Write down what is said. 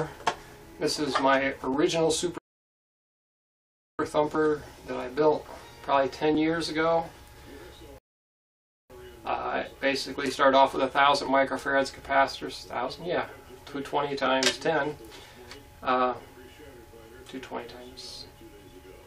This is my original Super Thumper that I built probably 10 years ago. Uh, basically started off with a thousand microfarads capacitors, thousand, yeah, 220 times 10, uh, 220 times